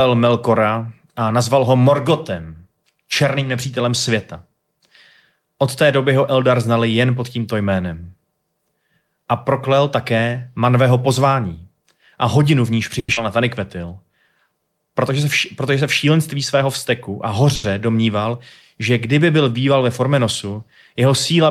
Melkora a nazval ho Morgotem, černým nepřítelem světa. Od té doby ho Eldar znali jen pod tímto jménem. A proklel také Manvého pozvání a hodinu v níž přišel na Tanikvetil, protože se, v, protože se v šílenství svého vsteku a hoře domníval, že kdyby byl býval ve Formenosu, jeho síla